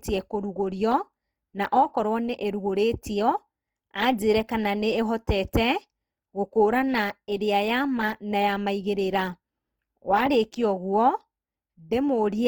kũrukgũrio, na okorwo nĩ ĩrugũrĩtio, anjĩre kana nĩ ĩhotete gũkorwo ĩhotete gũkũrana ĩrĩa yama, na yamaigĩrĩra, warĩkia ũguo, ndĩmũrie